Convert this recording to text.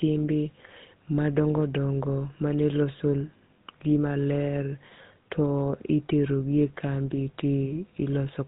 kembe madongo' dongo' manelosogi maler to iterogi e kambi to iloso